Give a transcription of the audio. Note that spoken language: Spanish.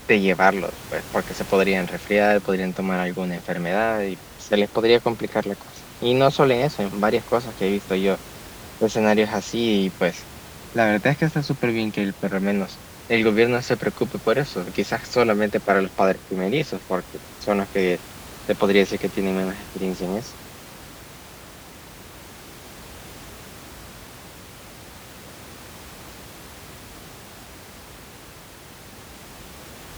de llevarlos, pues, porque se podrían resfriar, podrían tomar alguna enfermedad y se les podría complicar la cosa. Y no solo en eso, en varias cosas que he visto yo, escenarios así y pues la verdad es que está súper bien que el- por lo menos el gobierno se preocupe por eso, quizás solamente para los padres primerizos, porque son los que se podría decir que tienen menos experiencia en eso.